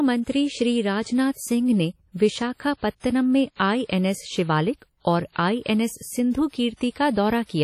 रक्षामंत्री श्री राजनाथ सिंह ने विशाखापत्तनम में आई एन एस शिवालिक और आई एन एस सिंधुकीर्ति का दौरा किया